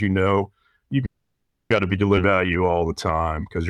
you know, you have got to be delivering value all the time because